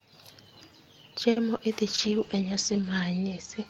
Chiemo idhi chiw e nyasi mae nyisi